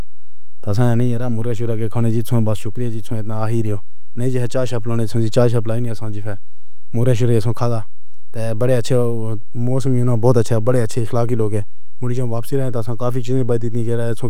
سناؤ مرغا چھوڑا دے کھانے جیہاں شکریہ۔ جتنا ہی نہ چاہ چھاپ لاؤ، چاہ چھاپ لاؤ ویسے مرغے کھانا وڈے اچھے موسم وچ وڈے اچھے۔ وڈے اچھے اخلاقی لوک ہیں۔ منڈیا واپسی ہے تاں کافی چیزیں بدلدیاں